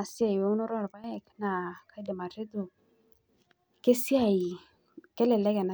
siai eunoto orpaek naa kaidim atejo kesai, kelelek ena